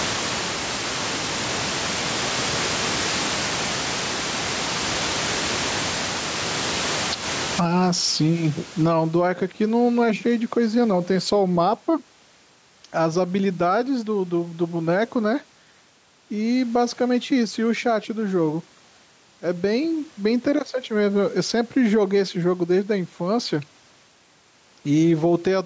Ah, sim. Não, do Ica aqui não, não é cheio de coisinha, não. Tem só o mapa, as habilidades do, do, do boneco, né? E basicamente isso, e o chat do jogo. É bem, bem interessante mesmo. Eu sempre joguei esse jogo desde a infância e voltei